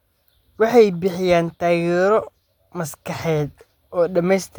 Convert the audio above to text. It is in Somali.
Waxay bixiyaan taageero maskaxeed oo dhamaystiran.